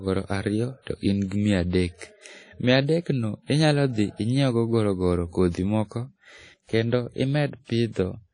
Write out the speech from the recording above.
ariyo to in gi mia adek. Mia adek no inyalo dhi inyiew go gorogoro kodhi moko, kendo imed pidho